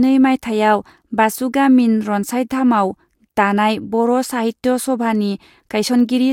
माइथायाव बासुगािमिन रनसायधामाव दानाय बर साहित्य सभानि गायसनगिरि